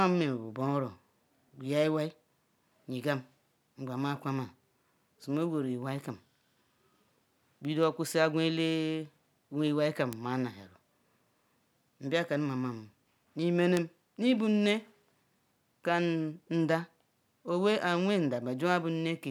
meru bu bah ora gweya iwai nye gam ngwa ma kwa ma, su ma gweruru iwai kam bidoh kwusi agwa eleh nwe iwai kam ma nahia-ru. N bia kanum mamam nu imenem nu ibu nne ka ndah, oweh iwen ndah but juwa bu nne ke